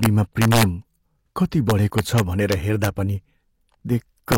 बिमा प्रिमियम कति बढेको छ भनेर हेर्दा पनि दिक्क